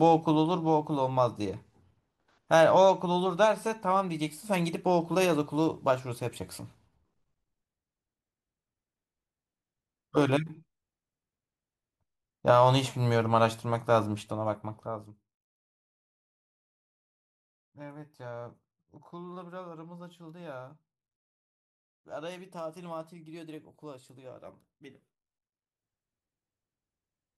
bu okul olur bu okul olmaz diye. Eğer o okul olur derse tamam diyeceksin. Sen gidip o okula yaz okulu başvurusu yapacaksın. Ya onu hiç bilmiyorum. Araştırmak lazım işte ona bakmak lazım. Evet ya. Okulla biraz aramız açıldı ya. Araya bir tatil matil giriyor direkt okul açılıyor aramda. Benim.